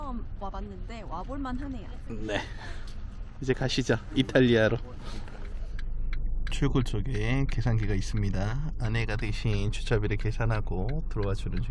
처음 와봤는데 와볼만 하네요. 네, 이제 가시죠. 이탈리아로. 출구 쪽에 계산기가 있습니다. 아내가 대신 주차비를 계산하고 들어와 주는